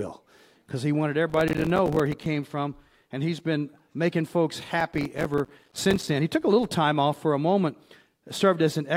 because he wanted everybody to know where he came from, and he's been making folks happy ever since then. He took a little time off for a moment served as an